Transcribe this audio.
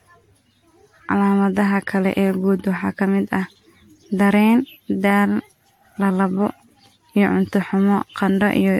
Calaamadaha kale ee guud waxaa ka mid ah dareen daal, lallabbo iyo cunto xumo, qandho, iyo